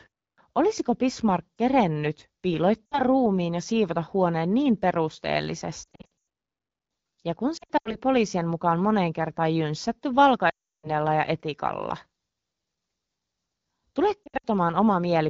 Olisiko Bismarck kerennyt piiloittaa ruumiin ja siivota huoneen niin perusteellisesti? Ja kun sitä oli poliisien mukaan moneen kertaan jynssätty valkaisuaineella ja etikalla. Tule kertomaan oma